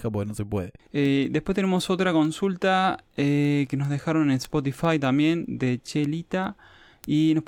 porque no se puede. Eh, después tenemos otra consulta eh, que nos dejaron en Spotify también de Chelita. Y nos